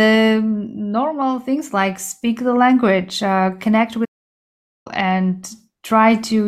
the normal things like speak the language, uh, connect with and try to,